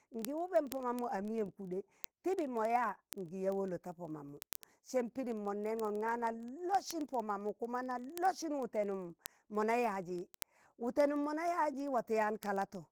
ngi uben pomamu a miyem kuɗe, tibi mo yaa ngi yaa wolo ta po mamu, sẹm pidim monẹẹngon nga nlosin po mamu, nga nlosin wutenum mo na yaazi wutenum mo na yaazi, wato yaan kalato